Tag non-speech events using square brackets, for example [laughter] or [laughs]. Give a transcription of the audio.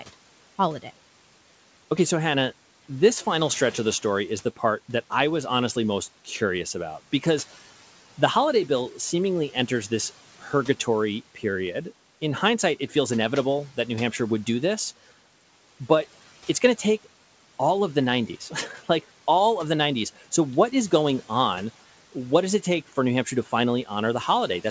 holiday. Okay, so Hannah, this final stretch of the story is the part that I was honestly most curious about because the holiday bill seemingly enters this purgatory period. In hindsight, it feels inevitable that New Hampshire would do this, but it's going to take all of the 90s, [laughs] like all of the 90s. So, what is going on? What does it take for New Hampshire to finally honor the holiday? That's